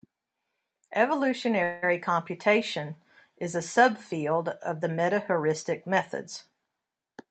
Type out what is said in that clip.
Evolutionary computation is a sub-field of the metaheuristic methods.